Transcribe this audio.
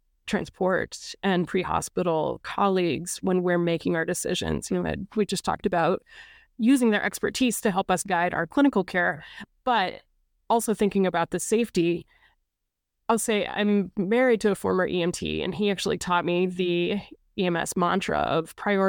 transport and pre-hospital colleagues when we're making our decisions. You know, we just talked about using their expertise to help us guide our clinical care, but also thinking about the safety I'll say I'm married to a former EMT, and he actually taught me the EMS mantra of